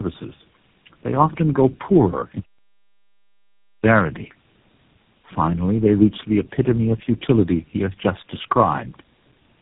services, they often grow poorer in solidarity. Finally, they reach the epitome of futility he has just described.